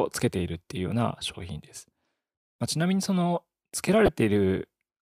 をつけているっていうような商品です。まあ、ちなみにその、付けられている